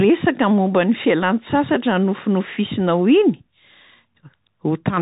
niresaka momba ny fialan-tsasatra nofinofinofisinao iny? Ho